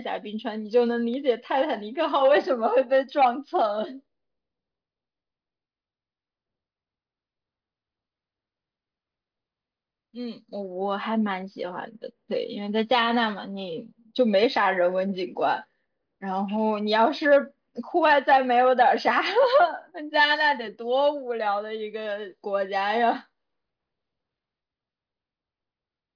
下冰川，你就能理解泰坦尼克号为什么会被撞沉。嗯，我我还蛮喜欢的，对，因为在加拿大嘛，你就没啥人文景观。然后你要是户外再没有点啥，那加拿大得多无聊的一个国家呀！